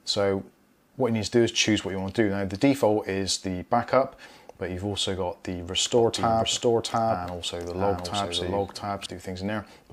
So what you need to do is choose what you want to do. Now the default is the backup, but you've also got the restore tab and also the log tab, so you do things in there.